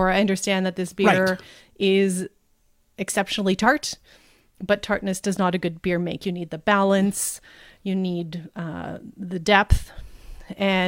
I understand that this beer right. is exceptionally tart, but tartness does not a good beer make. You need the balance, you need uh, the depth,